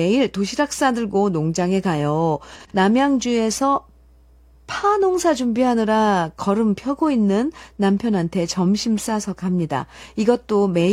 매일 도시락 싸들고 농장에 가요. 남양주에서 파 농사 준비하느라 걸음 펴고 있는 남편한테 점심 싸서 갑니다. 이것도 매일